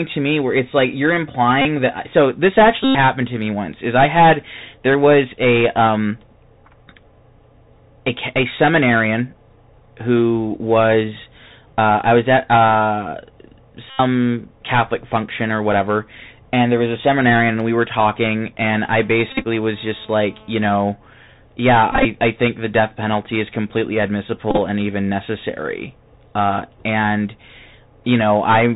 to me where it's like you're implying that so this actually happened to me once is I had there was a um a, a seminarian who was uh, I was at uh, some Catholic function or whatever, and there was a seminarian, and we were talking, and I basically was just like, you know, yeah, I, I think the death penalty is completely admissible and even necessary. Uh, and, you know, I